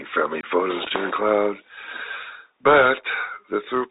family photos to the cloud, but the throughput